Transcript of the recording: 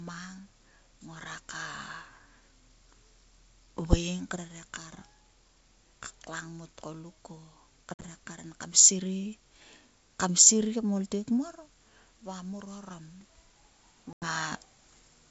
mang ngoraka veing krere kar ka klang o tgoluk o krere kar en kam serei. Kam serei kmolte kmor va mar orom.